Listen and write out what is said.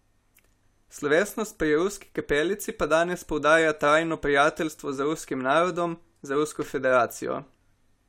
Slovesnost pri Ruski kapelici pa danes poudarja trajno prijateljstvo z ruskim narodom, z Rusko federacijo.